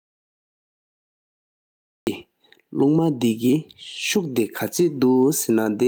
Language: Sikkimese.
རྣམ་ལ་དེ་ཀེ་ལུང་མ་དེ་ཀེ་ ཤི་དེ་བཀྷའ་དུ་ སེམས་མ་ཆག་པ་དེ་